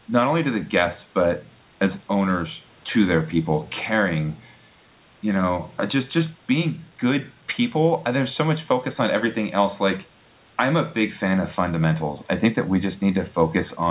not only to the guests, but as owners to their people, caring, you know, uh, just just being good people. And there's so much focus on everything else. Like I'm a big fan of fundamentals. I think that we just need to focus